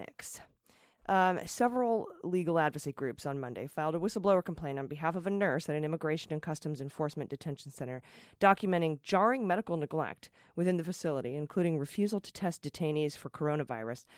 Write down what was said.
Um, several legal advocacy groups on Monday filed a whistleblower complaint on behalf of a nurse at an Immigration and Customs Enforcement detention center documenting jarring medical neglect within the facility, including refusal to test detainees for coronavirus